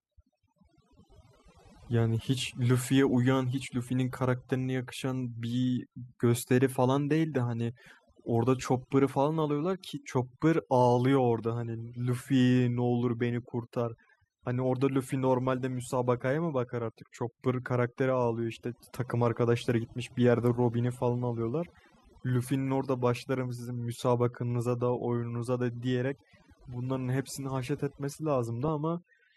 Yani hiç Luffy'ye uyan, hiç Luffy'nin karakterine yakışan bir gösteri falan değildi. Hani orada Chopper'ı falan alıyorlar ki Chopper ağlıyor orada. Hani Luffy ne olur beni kurtar. Hani orada Luffy normalde müsabakaya mı bakar artık? Chopper karakteri ağlıyor işte takım arkadaşları gitmiş bir yerde Robin'i falan alıyorlar. Luffy'nin orada başlarım sizin müsabakanıza da oyununuza da diyerek Bunların hepsini haşet etmesi lazımdı ama